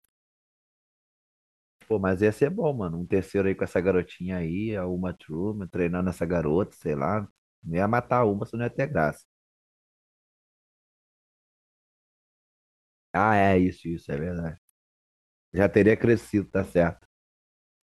Pô, mas ia ser bom, mano. Um terceiro aí com essa garotinha aí, a Uma Thurman, treinando essa garota, sei lá. Não ia matar a Uma, isso não ia ter graça. Ah, é isso, isso, é verdade. Já teria crescido, tá certo.